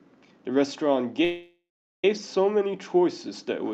the restaurant gave so many choices that